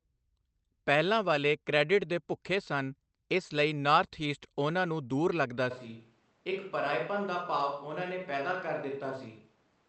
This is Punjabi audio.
ਪਹਿਲਾਂ ਵਾਲੇ ਕ੍ਰੈਡਿਟ ਦੇ ਭੁੱਖੇ ਸਨ, ਇਸ ਲਈ ਨਾੱਰਥ ਈਸਟ ਉਨ੍ਹਾਂ ਨੂੰ ਦੂਰ ਲਗਦਾ ਸੀ, ਇੱਕ ਪਰਾਏਪਨ ਦਾ ਭਾਵ ਉਨ੍ਹਾਂ ਨੇ ਪੈਦਾ ਕਰ ਦਿੱਤਾ ਸੀ।